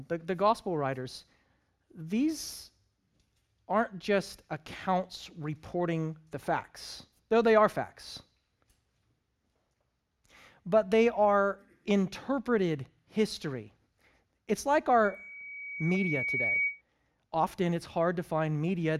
the, the gospel writers, these aren't just accounts reporting the facts, though they are facts, but they are interpreted history. It's like our media today. Often it's hard to find media